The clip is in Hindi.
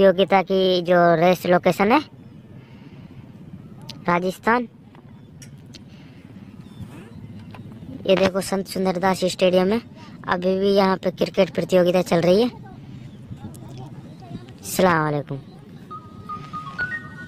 प्रतियोगिता की जो रेस लोकेशन है राजस्थान ये देखो संत सुंदर दास स्टेडियम है अभी भी यहाँ पे क्रिकेट प्रतियोगिता चल रही है सलाम वालेकुम